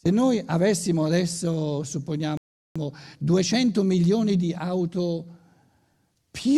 Se noi avessimo adesso, supponiamo, 200 milioni di auto